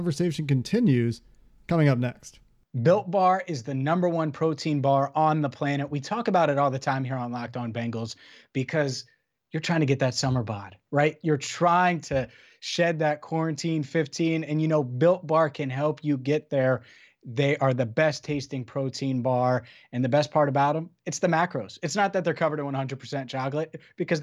conversation continues coming up next. Built Bar is the number one protein bar on the planet. We talk about it all the time here on Locked On Bengals because you're trying to get that summer bod, right? You're trying to shed that quarantine 15, and you know, Built Bar can help you get there. They are the best tasting protein bar. And the best part about them, it's the macros. It's not that they're covered in 100% chocolate because